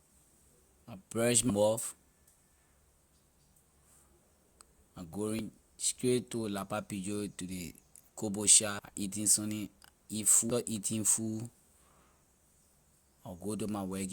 I brush my mouth I going straight to lappa be door to ley cook bowl shop I eating sunni eat food eating food I go to my working